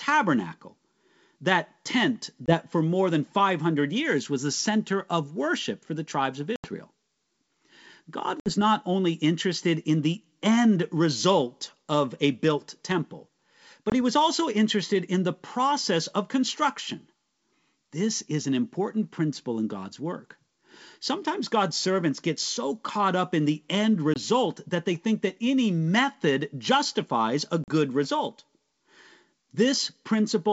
tabernacle. That tent that for more than 500 years was the center of worship for the tribes of Israel. God was not only interested in the end result of a built temple, but he was also interested in the process of construction. This is an important principle in God's work. Sometimes God's servants get so caught up in the end result that they think that any method justifies a good result. This principle